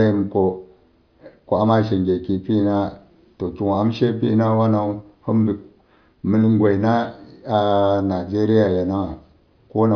ləiem ko ama she gyeki pigina? To kigu am she pyina wanawu hin bi, mɨn goina a nigeria yanangnga kona